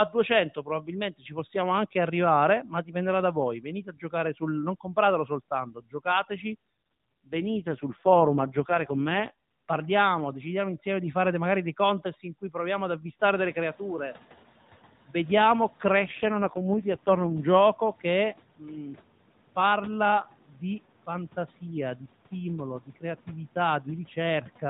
a 200 probabilmente ci possiamo anche arrivare, ma dipenderà da voi. Venite a giocare sul... non compratelo soltanto, giocateci, venite sul forum a giocare con me, parliamo, decidiamo insieme di fare magari dei contest in cui proviamo ad avvistare delle creature, vediamo crescere una community attorno a un gioco che mh, parla di fantasia, di stimolo, di creatività, di ricerca,